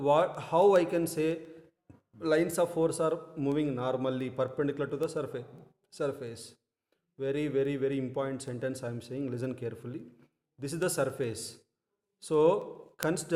what, how I can say lines of force are moving normally perpendicular to the surface. surface. Very, very, very important sentence I am saying. Listen carefully. This is the surface. So consider